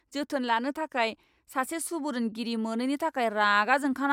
जोथोन लानो थाखाय सासे सुबुरुनगिरि मोनैनि थाखाय रागा जोंखाना